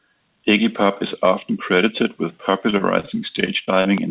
Iggy Pop is often credited with popularising stage diving in